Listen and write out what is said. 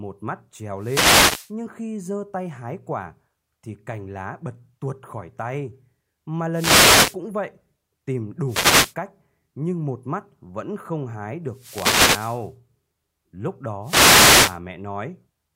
mắt trèo lên, nhưng khi giơ tay hái quả thì cành lá bật tuột khỏi tay. Mà lần nào cũng vậy, tìm đủ mọi cách nhưng một mắt vẫn không hái được quả nào. Lúc đó, bà mẹ nói,